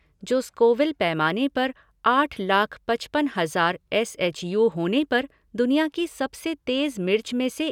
जो स्कोविल पैमाने पर आठ लाख पचपन हजार एस एच यू होने पर दुनिया की सबसे तेज़ मिर्च में से